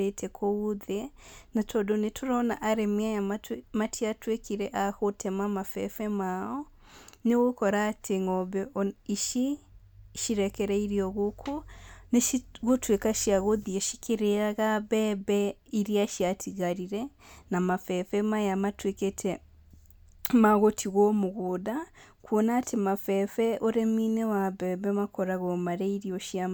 kũu thĩ, na tondũ nĩtũrona arĩmi aya nĩtu matiatwĩkire a gũtema mabebe mao, nĩũgúkora atĩ ng'ombe nĩ ici cirekereirio gũkũ, nĩcigũtwĩka cia gũthi cikĩrĩaga mbembe iria ciatigarire, na mabebe maya matwĩkĩte, ma gũtigwo mũgũnda, kuona a tĩ mabebe ũrĩmi-inĩ wa mbembe makoragwo marí irio cia